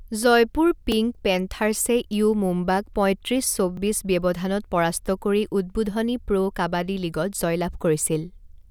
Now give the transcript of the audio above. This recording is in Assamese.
জয়পুৰ পিংক পেন্থাৰ্ছে ইউ মুম্বাক পঁইত্ৰিছ চৌব্বিছ ব্যৱধানত পৰাস্ত কৰি উদ্বোধনী প্ৰ' কাবাডী লীগত জয়লাভ কৰিছিল।